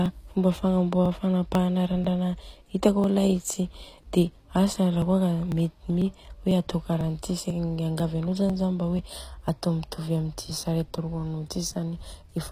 a fomba fanapahana raandrana itako alay ty. De asa rakôa ka mety mi hoe atô karanty. De mba miangavy anô zany zaho mba le atô karanty sary atoroko anô ty zany i